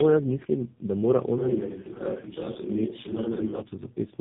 jaz mislim, da mora ona iz aristokratskih časov imet še najmanj zlato zapestno